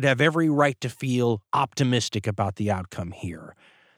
have every right to feel optimistic about the outcome here.